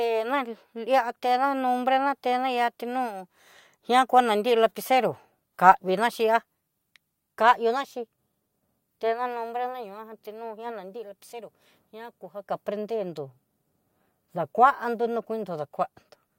Té na liá te ná nunbrana te ná ihá tí no ñakuana nri lapicero, ka'a vina xhiá ká ihóna xhí te na nonbrena ihó jaan, tená na nri lapicero ña ku ja aprender ndó, dakuannró no kuendo dakuando